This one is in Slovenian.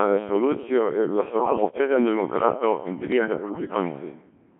resolucijo je glasovalo sedem demokratov in trije republikanci.